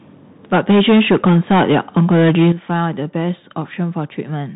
but patients should consult their oncologist to find out the best option for treatment